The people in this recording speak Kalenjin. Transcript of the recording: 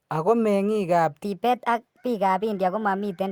Ako mengiikab Tibet ak biikab India komamiten